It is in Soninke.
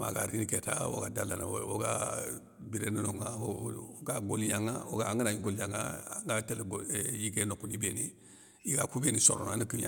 ma ga rini kéta oga dalana oye oga biréné nonŋa o oyo oga golignanŋa, oga anganagni golignanŋa anga tél go éuuh yigué nokhou ni béni, iga kou béni sorono ane koun gna